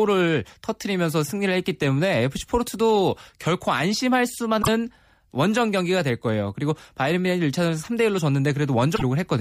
골을 골을 터트리면서 승리를 했기 때문에 FC 포르투도 결코 안심할 수만은 없는 원정 경기가 될 거예요. 그리고 바이에른 미넨이 1차전에서 3대 1로 졌는데 그래도 원정골 기록을